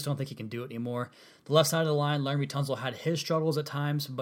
don't think he can do it anymore. The left side of the line, Laremy Tunsil had his struggles at times, but